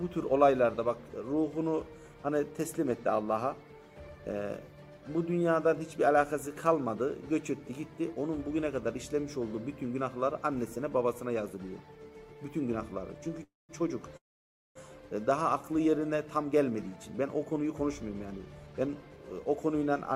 bu tür olaylarda bak ruhunu hani teslim etti Allah'a. E, bu dünyadan hiçbir alakası kalmadı. Göç etti gitti. Onun bugüne kadar işlemiş olduğu bütün günahları annesine babasına yazılıyor. Bütün günahları. Çünkü çocuk e, daha aklı yerine tam gelmediği için. Ben o konuyu konuşmuyorum yani. Ben e, o konuyla